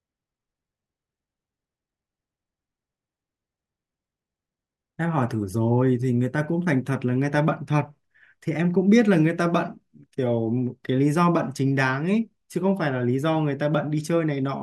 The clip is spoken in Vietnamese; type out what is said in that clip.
Em hỏi thử rồi thì người ta cũng thành thật là người ta bận thật. Thì em cũng biết là người ta bận kiểu cái lý do bận chính đáng ấy chứ không phải là lý do người ta bận đi chơi này nọ